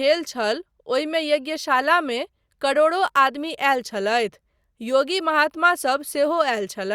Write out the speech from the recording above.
भेल छल ओहिमे यज्ञशालामे करोड़ों आदमी आयल छलथि, योगी महात्मासब सेहो आयल